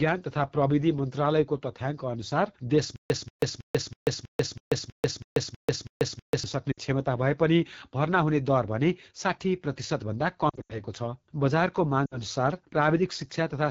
विज्ञान तथा प्रविधि मन्त्रालयको तथ्याङ्क अनुसार देशभरि सक्ने क्षमता भए पनि भर्ना हुने दर भने साठी भन्दा कम रहेको छ बजारको माग अनुसार प्राविधिक शिक्षा तथा